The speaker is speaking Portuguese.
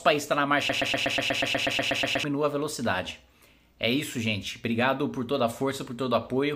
país está na marcha diminua a velocidade. É isso, gente. Obrigado por toda a força, por todo o apoio.